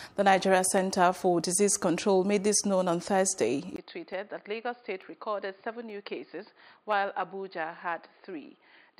The Nigeria Center for Disease Control made this known on Thursday. It tweeted that Lagos State recorded seven new cases, while Abuja had three. The